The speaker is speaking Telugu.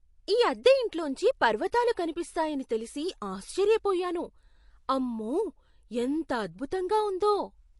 ఈ అద్దె ఇంట్లోంచి పర్వతాలు కనిపిస్తాయని తెలిసి ఆశ్చర్యపోయాను. అమ్మో! ఎంత అద్భుతంగా ఉందో.